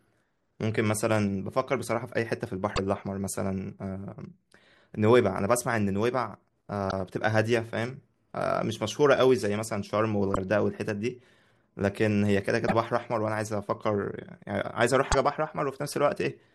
ممكن مثلا بفكر بصراحة في أي حتة في البحر الأحمر مثلا آه، نويبع أنا بسمع إن نويبع آه، بتبقى هادية فاهم آه، مش مشهورة قوي زي مثلا شرم والغردقة والحتت دي لكن هي كده كده بحر أحمر وأنا عايز أفكر يعني عايز أروح حاجة بحر أحمر وفي نفس الوقت إيه